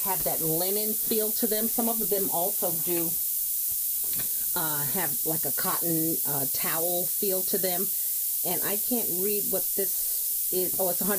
have that linen feel to them. Some of them also do uh, have like a cotton uh, towel feel to them. And I can't read what this is. Oh, it's